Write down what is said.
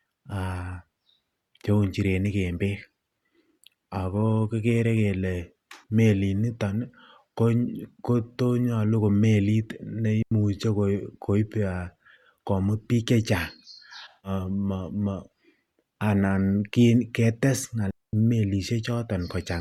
njireniik en beek, agoo kigere kele meliit niton kotonyolu ko meliit neimuche komuut biik chechang komoo anan ketess melisheek choton kochangaa